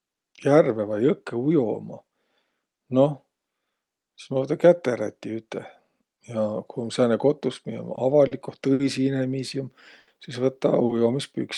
järve vai jõkkõ ujoma, noh, sis ma võta käteräti üteh. Ja ku um sääne kotus, miä um avalik, koh tõisi inemiisi um, sis võta ujomispüksiq.